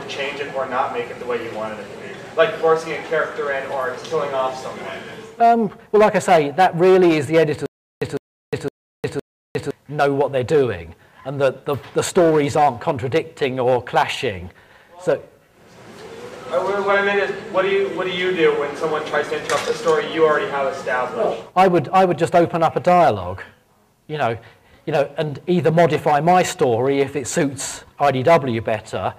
change it or not make it the way you wanted it to be? Like forcing a character in or killing off someone? Um, well, like I say, that really is the editor's know what they're doing and that the, the stories aren't contradicting or clashing. So. What I mean is, what do you what do you do when someone tries to interrupt a story you already have established? I would I would just open up a dialogue, you know, you know, and either modify my story if it suits IDW better,